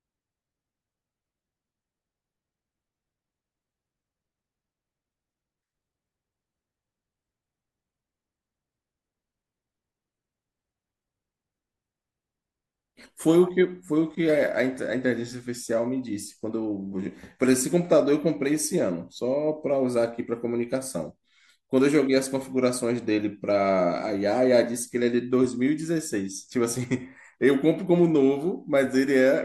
Foi o que, foi o que a, a inte- a inteligência artificial me disse. Quando eu, por exemplo, esse computador eu comprei esse ano, só para usar aqui para comunicação. Quando eu joguei as configurações dele para a IA, a IA disse que ele é de 2016. Tipo assim, eu compro como novo, mas ele é a